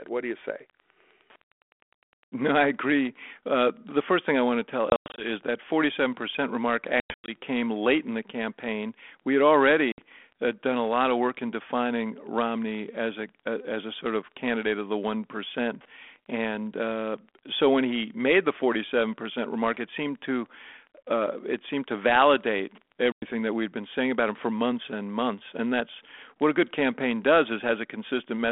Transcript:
What do you say? No, I agree. Uh, the first thing I want to tell Elsa is that 47% remark actually came late in the campaign. We had already uh, done a lot of work in defining Romney as a, uh, as a sort of candidate of the 1%. And uh, so when he made the 47% remark, it seemed to, uh, it seemed to validate everything that we'd been saying about him for months and months. And that's what a good campaign does is has a consistent